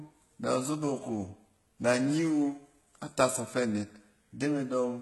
na azonok wu, na anyi wu a tas a fɛ net. Ide me dɔng